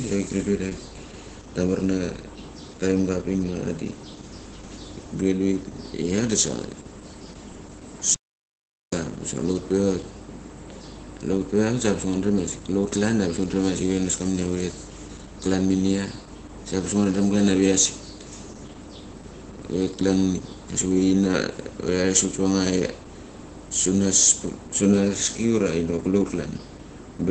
de vadi huri graduate stamar nga taimga apik vad graduat. Iasa sot sa kulehut pe vavat. Kule hutpe vavat sa angabas ngua drem kule hut klan. Ambes hutdrem asik huri ronas kaminia, huret klan menia, se angabas nguadrem huret klan menia, ura tares hut sa anga sunaski ura kinok kulehut klan pe